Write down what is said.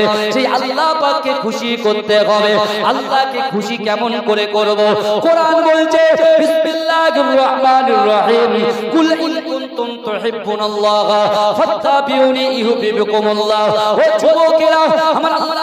সেই আল্লাহ পাককে খুশি করতে হবে আল্লাহকে খুশি কেমন করে করব কোরআন বলছে বিসমিল্লাহির রহমানির রহিম কুল ইন تحبون الله فتابعوني ইউহিব্বুকুমুল্লাহ الله যুবকেরা আমার আল্লাহ